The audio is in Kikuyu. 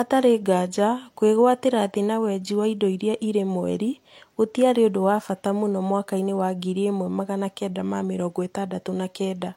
Hatarĩ nganja, kwĩgwatĩra thĩ na weji wa indo iria irĩ mweri gũtiarĩ ũndũ wa bata mũno mwaka-inĩ wa ngiri ĩmwe magana kenda ma mirongo ĩtandatũ na kenda.